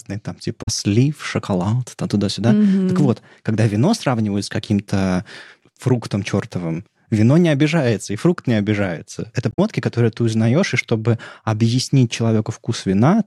разные там, типа, чернослив, шоколад, там туда-сюда. mm Так вот, когда вино сравнивают с каким-то фруктом чертовым, вино не обижается, и фрукт не обижается. Это нотки, которые ты узнаешь, и чтобы объяснить человеку вкус вина,